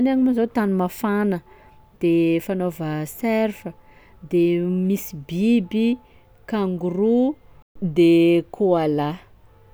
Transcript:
any aloha zao tany mafana de fanaova surf, de misy biby kangoroa de koala.